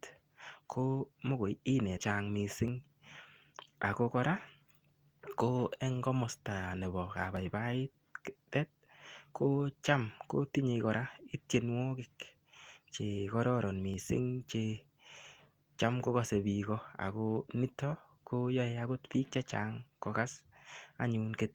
ko mikoi inetkei chechang' mising' ako kora ko eng' komosta nebo kabaibaitet ko cham kotinyei kora ityenwokik che kororon mising' che cham kokosei biko ako nito koyoei akot biik chechang' kokas anyun